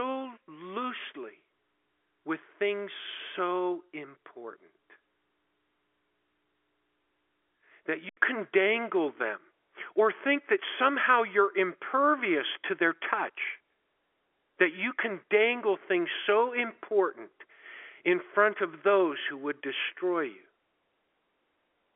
so loosely with things so important that you can dangle them or think that somehow you're impervious to their touch, that you can dangle things so important in front of those who would destroy you.